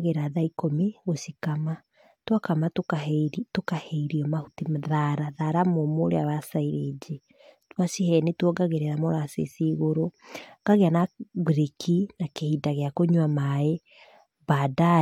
thaa ĩkũmi gũcikama, twakama tũkahe irio, mahuti, thara mũmũ ũrĩa wa cĩrĩnji, twacihe nĩ tuongagĩrĩra moracĩci igũrũ, tũkagĩa na bũrĩki na kĩhinda gĩa kũnyua maĩ. Baadae